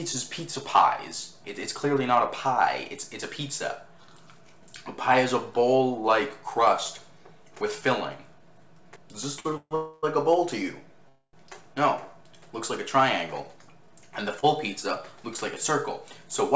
pizzas pizza pies? It, it's clearly not a pie, it's, it's a pizza. A pie is a bowl-like crust with filling. Does this look like a bowl to you? No, looks like a triangle. And the full pizza looks like a circle. So